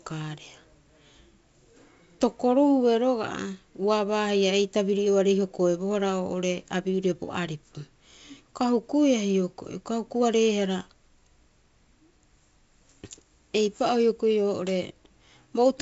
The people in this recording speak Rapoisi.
iokaareha, tokoruhue roga'a, uaaba haia ei tabiri'ooarei hokoebohara oo'ore abi'ure bo aripu. Ioka hukuia hioko'i. Ioka huku- hareehara, eipa'oo hioko'i oo'ore, bo